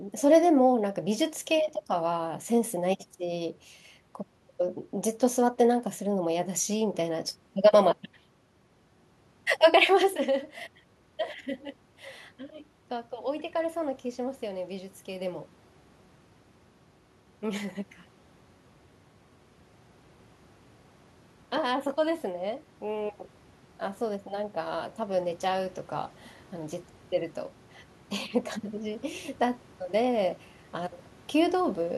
ん、それでもなんか美術系とかはセンスないし、こう、じっと座ってなんかするのも嫌だし、みたいな、ちょっとわがまま。わかりますな んかこう置いてかれそうな気しますよね、美術系でも。なんか、ああ、そこですね。うん。あ、そうです。なんか、多分寝ちゃうとか、あの、じっとしてると、っていう感じだったので、あの、弓道部